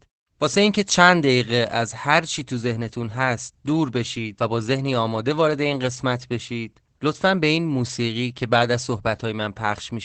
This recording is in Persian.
واسه اینکه چند دقیقه از هر چی تو ذهنتون هست دور بشید و با ذهنی آماده وارد این قسمت بشید لطفا به این موسیقی که بعد از صحبتهای من پخش میشه